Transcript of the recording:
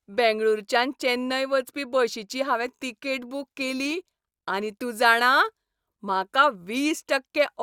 बेंगळुरच्यान चेन्नय वचपी बशीची हांवें तिकेट बूक केली, आनी तूं जाणा, म्हाका वीस टक्के